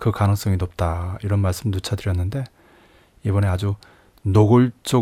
그 가능성이 높다. 이런 말씀 누차 드렸는데 이번에 아주 노골적으로